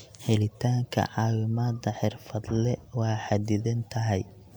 Helitaanka caawimada xirfadle waa xadidan tahay.